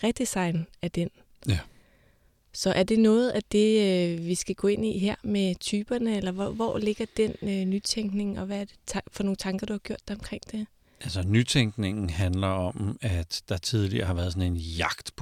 redesign af den. Ja. Så er det noget af det, øh, vi skal gå ind i her med typerne, eller hvor, hvor ligger den øh, nytænkning, og hvad er det for nogle tanker, du har gjort omkring det? Altså nytænkningen handler om, at der tidligere har været sådan en jagt på